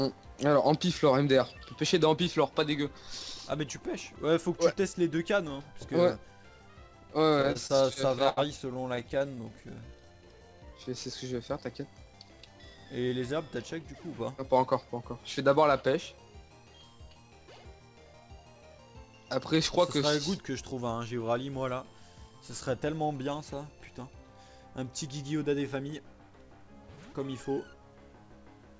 Mm. Alors, Ampiflore, MDR. Tu peux pêcher dans pas dégueu. Ah, mais tu pêches Ouais, faut que tu testes les deux cannes, hein, parce que ouais. ouais, ça, varie selon la canne, donc. Euh... C'est ce que je vais faire, t'inquiète. Et les herbes, t'as check du coup ou pas pas encore, pas encore. Je fais d'abord la pêche. Après, je crois que. Ce serait good que je trouve un Gévrali, moi là. Ce serait tellement bien ça, putain. Un petit Guigui Oda des familles. Comme il faut.